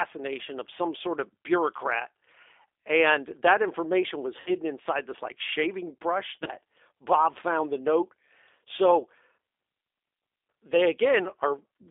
assassination of some sort of bureaucrat and that information was hidden inside this like shaving brush that Bob found the note. So they again are